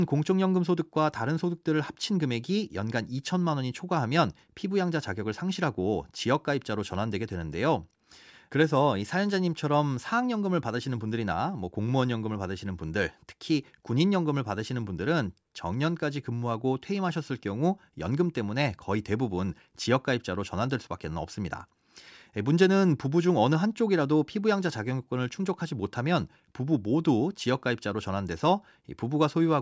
공적연금 소득과 다른 소득들을 합친 금액이 연간 2천만 원이 초과하면 피부양자 자격을 상실하고 지역가입자로 전환되게 되는데요. 그래서 이 사연자님처럼 사학연금을 받으시는 분들이나 뭐 공무원연금을 받으시는 분들, 특히 군인연금을 받으시는 분들은 정년까지 근무하고 퇴임하셨을 경우 연금 때문에 거의 대부분 지역가입자로 전환될 수밖에 없습니다. 예, 문제는 부부 중 어느 한쪽이라도 피부양자 자격요건을 충족하지 못하면 부부 모두 지역가입자로 전환돼서 부부가 소유하고